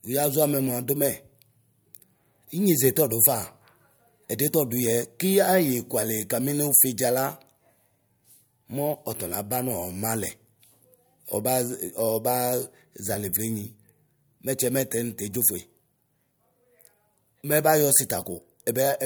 duyaʒɔame mua dumɛ; inyeʒɛ tɔdufa, ɛdiɛ tɔduyɛ, ki aye kualɛ kami nufidʒa la. mu ɔtalaba nu ɔmale. Ɔbaʒ ɔbaaʒɛalɛ ʋlenyi; mɛtsɛ mɛ tɛ nte dʒofue. Mɛbanyɔsi tako ɛbɛ